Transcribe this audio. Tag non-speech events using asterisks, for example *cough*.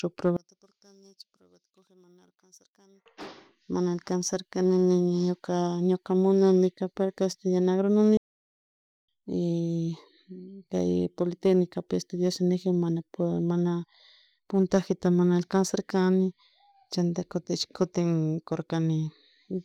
shuk pruebata curkani chay pruebata kukji mana alcanzarcani mana alcanzarcani ñuka munani estudiana agronimiata *hesitation* cay politecnicapi estudiash nikji mana mana puntajeta mana alcnazarcani chaymunta cutin cutin eishki kutin kurkani